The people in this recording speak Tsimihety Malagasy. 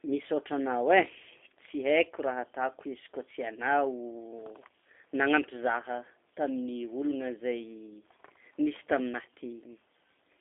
Misaotra anao, tsy aiko raha ataoko izy koa tsisy anao nagnampy zaha tamin'ny olana zay nisy taminah teo igny.